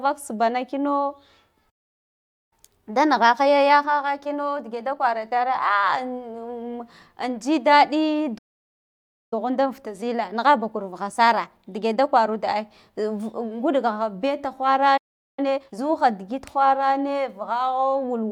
vais sbana kina da nighaha ya yahaha kino dige da kware itare ahh amm jidaɗi dughunda fuda zila naghabakur bugha sare diga da kwarud ai ah af ngulgaha be ta wharane zuha digid wharane vughagho wul,